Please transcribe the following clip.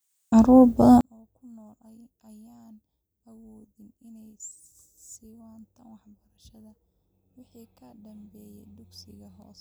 Carruur badan oo kunool ayaan awoodin inay siiwataan waxbarashada wixii ka dambeeya dugsiga hoose.